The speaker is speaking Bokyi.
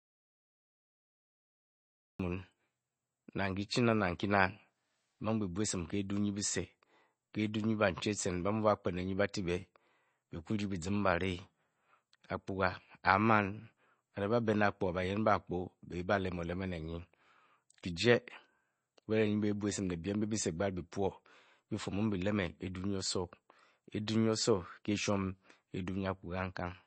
mun, nang kyi-chii na, nang nkyi na ba ng byi|bwa esim ke eduu nyi eten nyi byise, Eduu nyi banchi ba|mu ba|kpet ba-ti be, byi-kuryi by-ziin bari. Akpuga nemen banet ba|be ne akpuga bayen ban|kpu, be byi|baleene oleme ne nyi. Kyije ering nyi bii|bwa esim ne byem mbyi byise byi-pwo byi|fu byi-leme Eduu nyi osowo e|shwom eduu nyi aku kang kang.